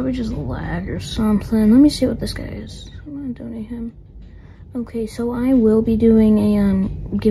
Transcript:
just lag or something. Let me see what this guy is. I'm gonna donate him. Okay, so I will be doing a um,